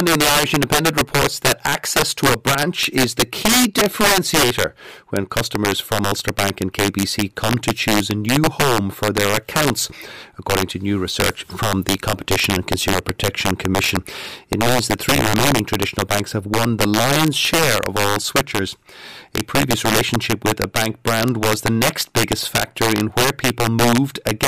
in the Irish Independent reports that access to a branch is the key differentiator when customers from Ulster Bank and KBC come to choose a new home for their accounts, according to new research from the Competition and Consumer Protection Commission. It means the three remaining traditional banks have won the lion's share of all switchers. A previous relationship with a bank brand was the next biggest factor in where people moved,